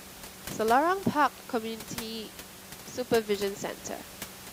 Selarang Park Community Supervision Centre